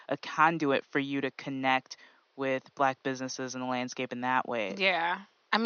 a conduit for you to connect with black businesses and the landscape in that way. Yeah. I